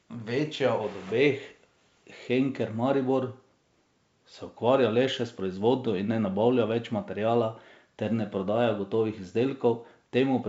Večja od obeh, Henker Maribor, se ukvarja le še s proizvodnjo in ne nabavlja več materiala ter ne prodaja gotovih izdelkov, temu